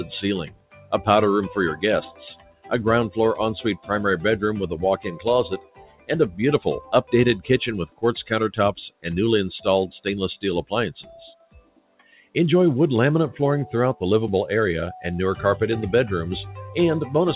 ceiling, a powder room for your guests, a ground floor ensuite primary bedroom with a walk-in closet, and a beautiful, updated kitchen with quartz countertops and newly installed stainless steel appliances. Enjoy wood laminate flooring throughout the livable area and newer carpet in the bedrooms and bonus